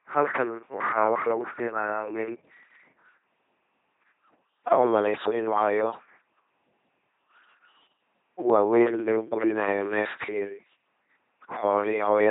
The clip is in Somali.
Halkan waxaa wax lagu siini haaya weel oo nin wax kussini haayo xolaha waa in neefka